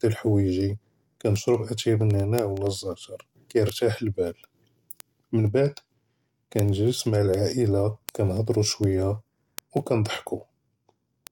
חְוַאיְגִי כַּנְשְרַב אַטַאי בַּנְנַעַא וּמַא זַהַר קֵירְתַاح הַבַּל מִנְבְעְד כַּנְגְלֵס מַעַ הַעַא'ילַה כַּנְהַדְרוּ שְוַיָּה וְכַנְדַחְקוּ